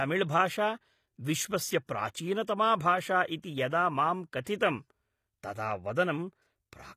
तमिळ्भाषा विश्वस्य प्राचीनतमा भाषा इति यदा माम् कथितम् तदा वदनं